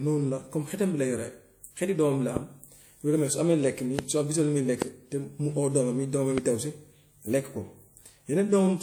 noonu la comme xetam bi la yore xetu doomam la am noonu nag su amee lekk nii su gisee lu muy lekk te mu oo doomam yi doomam yi daw si lekk ko. Yeneen doom